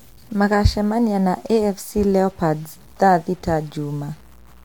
Magacemania na AFC leopards thaa thita Juma